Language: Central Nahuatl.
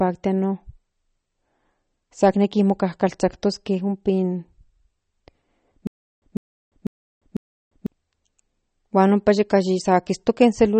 san nekis yikazhaltoke huan san kistoke in celular